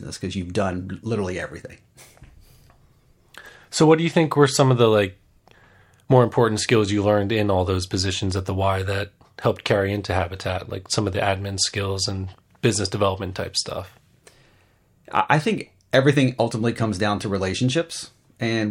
because you've done literally everything so what do you think were some of the like more important skills you learned in all those positions at the y that helped carry into habitat like some of the admin skills and business development type stuff i think everything ultimately comes down to relationships and